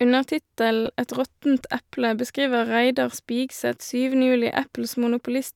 Under tittelen "Et råttent eple" beskriver Reidar Spigseth 7. juli Apples monopolistiske